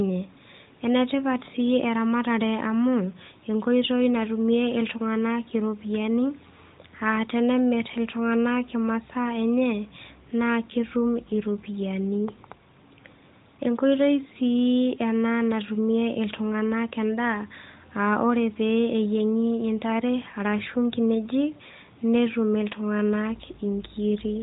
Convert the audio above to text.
enye. Ene tipat sii eramatare amu, enkoitoi natumie iltung'ana iropiani aa tenemir iltung'ana imasaa enye, naa ketum iropiani. Enkoitoi sii ena natumie iltung'ana endaa aa ore pee neyieng'i intare arashu inkinejik natum iltung'ana inkiri.